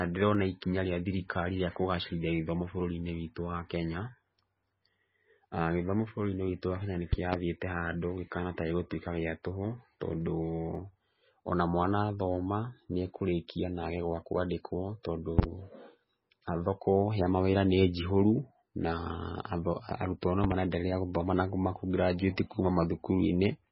ndĩrona ikinya rĩa thirikari rĩa kũgacĩrithia gĩthomo bũrũri-inĩ witũ wa Kenya. Gĩthomo bũrũri-inĩ witũ wa Kenya nĩkĩrathiĩte handũ gĩkahana ta gĩgũtuĩka gĩa tũhũ. Tondũ ona mwana athoma nĩekũrĩkia na age gwa kwandĩkwo tondũ thoko ya mawĩra nĩ njihũru na arutwo no maraenderea gũthoma na ku graduate kuma mathukuru-inĩ.